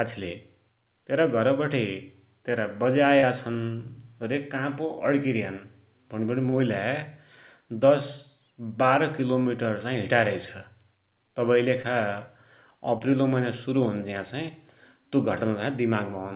साथीले तेरा घरबठे तेरा बज्या आयाछन् रे कापो अड्किर्यान, भुणीवटी मुइलाई दश बाह्र किलोमिटर चाहि हिटायरैछ । तवैकिलेखा अप्रिलो मैना सुरु हुन्ज्या चाही तु घटना चाहि दिमागमा